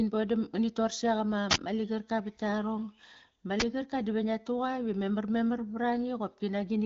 bodam, ngani tor siak ama ligarka vat kiarong. Me ligarka dive ngia tuqa ive memar, memar varange qopki ngani